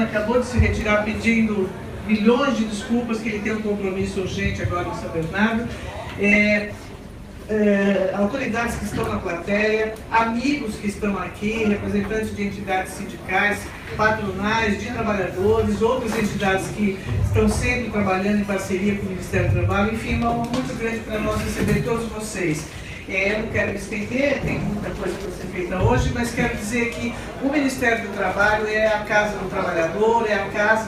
acabou de se retirar pedindo milhões de desculpas, que ele tem um compromisso urgente agora em São Bernardo. É, eh, autoridades que estão na plateia, amigos que estão aqui, representantes de entidades sindicais, patronais, de trabalhadores, outras entidades que estão sempre trabalhando em parceria com o Ministério do Trabalho. Enfim, uma honra muito grande para nós receber todos vocês. É, eu não quero me estender, tem muita coisa para ser feita hoje, mas quero dizer que o Ministério do Trabalho é a casa do trabalhador, é a casa